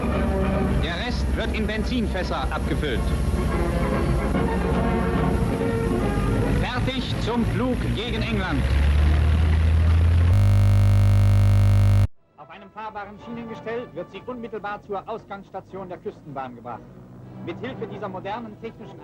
Der Rest wird in Benzinfässer abgefüllt. Fertig zum Flug gegen England. fahrbaren Schienengestell wird sie unmittelbar zur Ausgangsstation der Küstenbahn gebracht. Mit Hilfe dieser modernen technischen